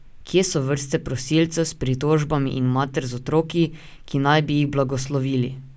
Kje so vrste prosilcev s pritožbami in mater z otroki, ki naj bi jih blagoslovili?